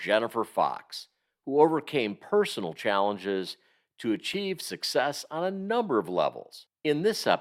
Jennifer Fox, who overcame personal challenges to achieve success on a number of levels. In this